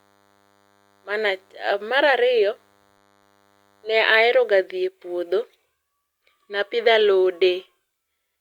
Mar ariyo ne aheroga dhi e puodho, ne apidho alode